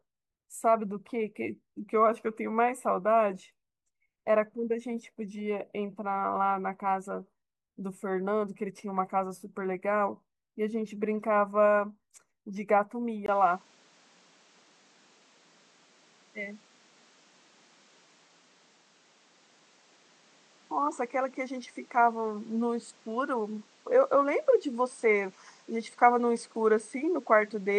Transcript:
sabe do quê? Que, que eu acho que eu tenho mais saudade? Era quando a gente podia entrar lá na casa do Fernando, que ele tinha uma casa super legal, e a gente brincava de gato mia lá. É. Nossa, aquela que a gente ficava no escuro. Eu, eu lembro de você. A gente ficava no escuro assim, no quarto